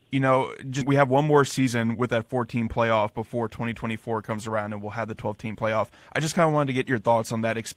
You know, just we have one more season with that 14 playoff before 2024 comes around and we'll have the 12 team playoff. I just kind of wanted to get your thoughts on that